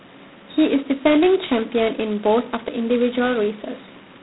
he is the defending champion in both of the individual races